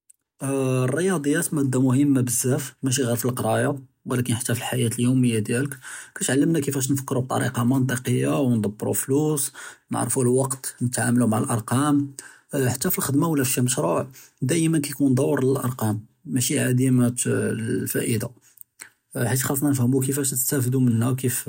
רִיַאדְיַאת מַדַּה מֻהִימָּה בְּזַאף מַאשִי גִּיר פַלְקְרַאיָה וּלָקִין חַתّى פַלְחַיַאת יְוְמִיַה דִיַאלֶך כּתְעַלְּמְנַא כִּיףַאש כּנְפַכְּרוּ בִּטְרִיקַה מַנְטִקִיַּה וּנְדַבְּרוּ פְּלוּס נְעַרְפוּ לְוַקְת נְתְעַאמְלוּ מַעַ אַלְאָרְקַּאם חַתّى פַלְחֻ'דְמַה וְלָא פִּשִי מְשְרוּע דַאִימָא כּיְקוּן דוּר לְאָלְאָרְקַּאם מַאשִי עֲדִימָה אֶלְפַאִידָה חֵית חַאסְנַא נְפַהְמוּ כִּיףַאש נִסְתַאפְדוּ מִנָּהּוּ כִּיף